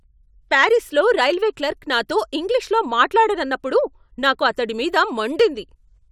పారిస్లో railway clerk నాతో ఇంగ్లీష్లో మాట్లాడనన్నప్పుడు నాకు అతడి మీద మండింది.